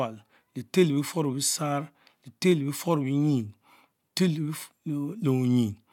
lefel le brefur le besarr cetel le biefur le beniyi, letel le onyi,